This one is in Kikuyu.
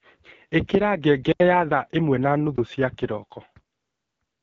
ikira ngengere ya thaa ĩmwe na nuthu cia kĩroko